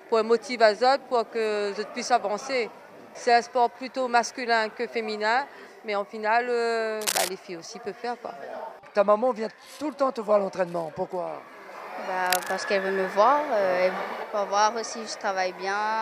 pour motiver à autres, pour que je puisse avancer. C'est un sport plutôt masculin que féminin, mais en final, euh, bah, les filles aussi peuvent faire. Quoi. Ta maman vient tout le temps te voir à l'entraînement, pourquoi bah, Parce qu'elle veut me voir, euh, pour voir si je travaille bien,